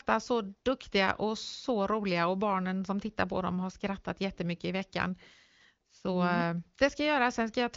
så duktiga och så roliga och barnen som tittar på dem har skrattat jättemycket i veckan. Så mm. Eh, det ska jag göra. Sen ska jag